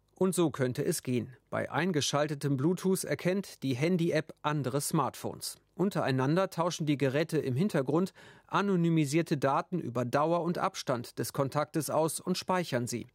Und so könnte es gehen. Bei eingeschaltetem Bluetooth erkennt die Handy-App andere Smartphones. Untereinander tauschen die Geräte im Hintergrund anonymisierte Daten über Dauer und Abstand des Kontaktes aus und speichern sie.